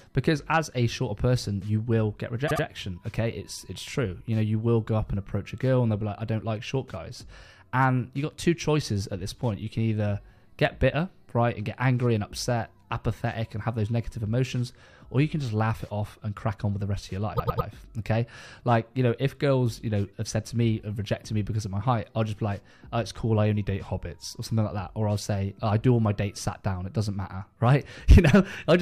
because as a shorter person you will get rejection okay it's it's true you know you will go up and approach a girl and they'll be like i don't like short guys and you got two choices at this point you can either get bitter right and get angry and upset apathetic and have those negative emotions, or you can just laugh it off and crack on with the rest of your life. Okay, like you know, if girls you know have said to me and rejected me because of my height, I'll just be like, oh, it's cool, I only date hobbits or something like that, or I'll say oh, I do all my dates sat down, it doesn't matter, right? You know, I